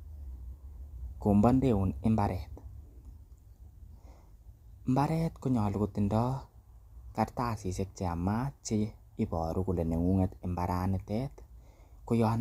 kokombwandeun mbarenik. Mbaret konyolu kotindo kartasishek che yamaat che iboru kole neng'ng'et mbaranite. Ko yon